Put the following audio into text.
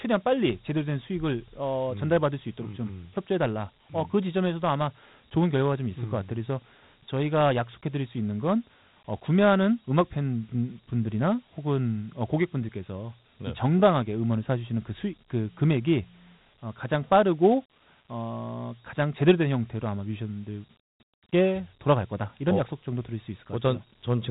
최대한 빨리 제대로 된 수익을 어, 음. 전달받을 수 있도록 음, 좀 음. 협조해달라. 어, 음. 어, 그 지점에서도 아마 좋은 결과가 좀 있을 것 같아요. 그래서 저희가 약속해드릴 수 있는 건 어, 구매하는 음악 팬분들이나 혹은 어, 고객분들께서 네. 이 정당하게 음원을 사주시는 그 수익 그 금액이 어, 가장 빠르고 어, 가장 제대로 된 형태로 아마 뮤지션들 자게 돌아갈 거다 이런 어, 약속 정도 드릴 수 있을 것 어, 같아요. 전,